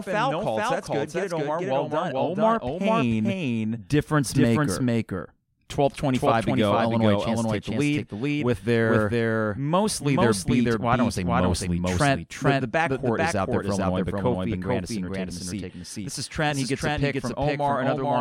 and no foul called. So that's good. Get it, Omar. Well done. Omar Payne, difference maker. 12 25 to go. Illinois a chance to take the lead with their mostly their beat. Well, I don't want to say mostly. Trent, the, the backcourt is out there for Illinois, but Kofi and Grandison are taking a seat. This is Trent. He gets a pick from Omar.